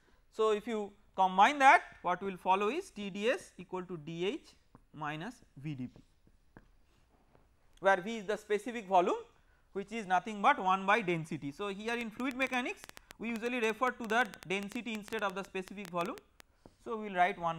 So, if you combine that what will follow is TDS equal to DH minus VDP where V is the specific volume which is nothing but 1 by density. So, here in fluid mechanics we usually refer to the density instead of the specific volume. So, we will write 1